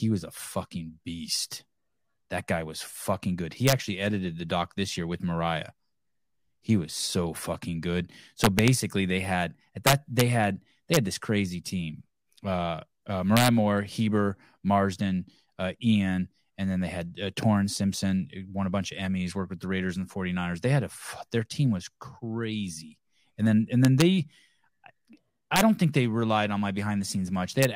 was a fucking beast. That guy was fucking good. He actually edited the doc this year with Mariah. He was so fucking good. So basically, they had at that they had they had this crazy team. Uh, uh, Mariah Moore, Heber, Marsden, uh, Ian, and then they had uh, Torrance Simpson uh, won a bunch of Emmys, worked with the Raiders and the 49ers. They had a their team was crazy. And then and then they I don't think they relied on my behind the scenes much. They had